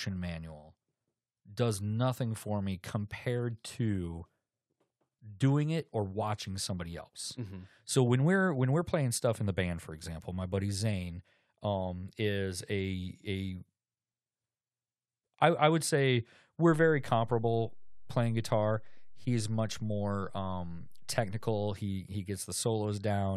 manual does nothing for me compared to doing it or watching somebody else. Mm-hmm. So when we're when we're playing stuff in the band, for example, my buddy Zane, um, is a a I, I would say we're very comparable playing guitar. He's much more um, technical. He he gets the solos down.